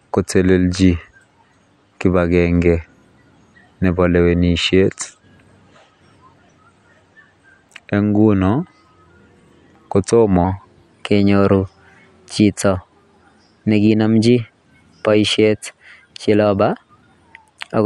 kotelelji kipagenge nebo lewenisiet eng ngunon kotomo kenyor chito nekinomji boisiet Chiloba agot